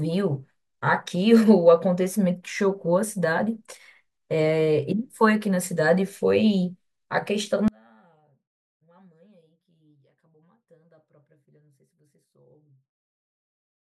ouviu aqui o acontecimento que chocou a cidade. É, e não foi aqui na cidade, foi a questão